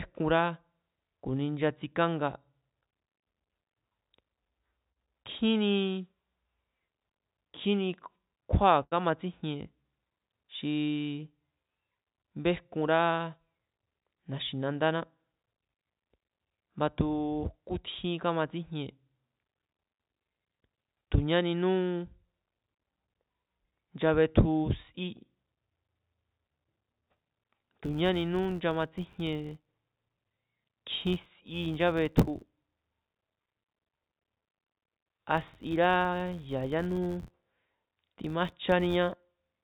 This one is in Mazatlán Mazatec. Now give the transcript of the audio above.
chabejkunrá ku̱ni nchatsikánga, nkjínii, nkjíni kjúáa̱ kámatsíjienn- xi bejkunrá na̱xi̱nandáná batu jkútjí kámatsíjien tu̱ñáninú nchabetju sí, tu̱ ñáninú nchamatsíjien, nkjín si nchábetju. A sirá ya̱ yánú timájcháníá,